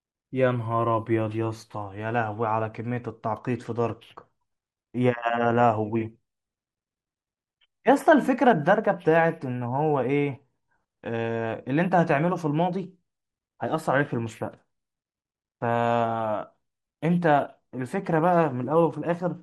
يا نهار ابيض يا اسطى يا لهوي على كميه التعقيد في دارك يا لهوي يا اسطى الفكره الدارجه بتاعت ان هو ايه آه اللي انت هتعمله في الماضي هيأثر عليك في المستقبل ف انت الفكره بقى من الاول وفي الاخر